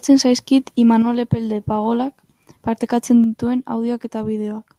zaizkit Imanol Epelde Pagolak partekatzen dituen audioak eta bideoak.